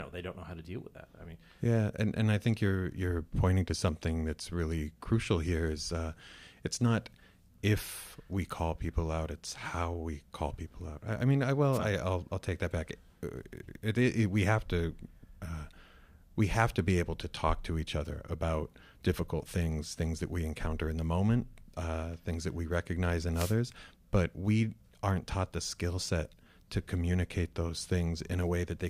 know, they don't know how to deal with that. I mean, yeah, and, and I think you're you're pointing to something that's really crucial here. Is uh, it's not if we call people out, it's how we call people out. I, I mean, I well, I, will I'll take that back. It, uh, it, it, we have to. Uh, we have to be able to talk to each other about difficult things, things that we encounter in the moment, uh, things that we recognize in others, but we aren't taught the skill set to communicate those things in a way that they